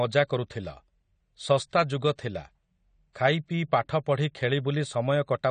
ମଜା କରୁଥିଲ, ଶସ୍ତାଯୁଗ ଥିଲା, ଖାଇପିଇ ପାଠପଢ଼ି ଖେଳିବୁଲି ସମୟ